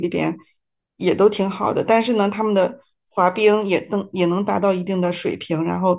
里边也都挺好的，但是呢，他们的滑冰也能也能达到一定的水平，然后